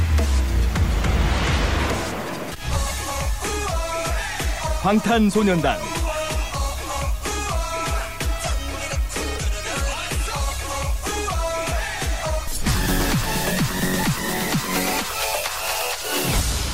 방탄소년단